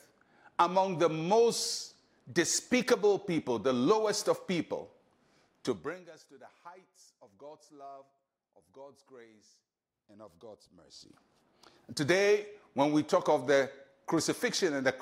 among the most despicable people, the lowest of people, to bring us to the heights of God's love, of God's grace, and of God's mercy. And today, when we talk of the crucifixion and the